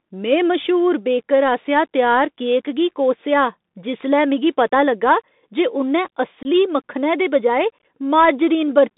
में मश्हूर बेकर आसेआ त्यार केक गी कोसेआ जिसलै मिगी पता लग्गा जे उ'न्नै असली मक्खनै दे बजाए मार्जरीन बरती